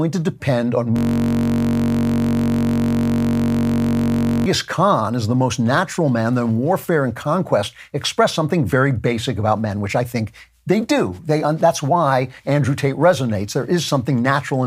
to depend on Genghis Khan is the most natural man, then warfare and conquest express something very basic about men, which I think they do. They, um, that's why Andrew Tate resonates. There is something natural